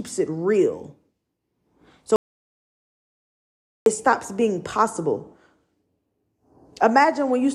keeps it real. So it stops being possible. Imagine when you